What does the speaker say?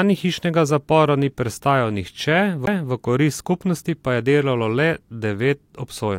Lani hišnega zapora ni prestajal nihče, v korist skupnosti pa je delalo le devet